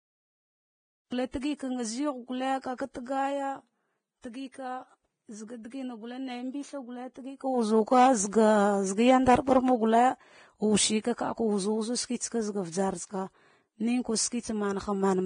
tsaka zeghegute vaka tagaya, tagika zaga digina gale kaka tagaya za tigika numbetsa gule tigika wuzuka zuga bandarmbarma gule sushirka ka wuzu wuza zaga vjartsaka, ne kwa shinki tha mahammadama